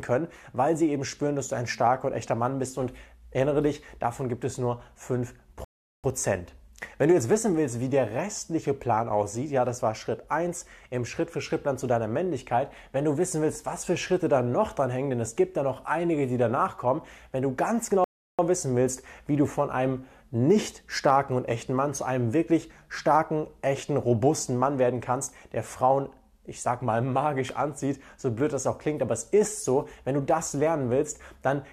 können, weil sie eben spüren, dass du ein starker und echter Mann bist und erinnere dich, davon gibt es nur 5%. Wenn du jetzt wissen willst, wie der restliche Plan aussieht, ja, das war Schritt 1 im Schritt für Schritt Plan zu deiner Männlichkeit. Wenn du wissen willst, was für Schritte dann noch dran hängen, denn es gibt da noch einige, die danach kommen. Wenn du ganz genau wissen willst, wie du von einem nicht starken und echten Mann zu einem wirklich starken, echten, robusten Mann werden kannst, der Frauen ich sag mal, magisch anzieht, so blöd das auch klingt, aber es ist so. Wenn du das lernen willst, dann